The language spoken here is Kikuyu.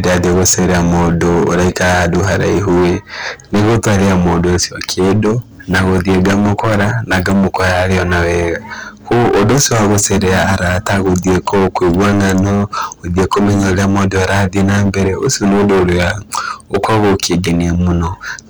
ndathiĩ gũcerera mũndũ ũraikara handũ haraihu-ĩ, nĩgũtwarĩra mũndũ ũcio kĩndũ na gũthiĩ ngamũkora na ngamũkora arĩ ona wega, kuoguo ũndũ ũcio wa gũcerera arata gũthiĩ kwao, kũigua ng'ano, gũthiĩ kũmenya ũrĩa mũndũ arathiĩ na mbere, ũcio nĩ ũndũ ũrĩa ũkoragwo ũkĩngenia mũno.